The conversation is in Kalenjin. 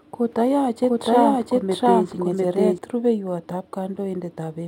Kotayache Trump kometechi ngecheret rubeywot ab kandoindet ab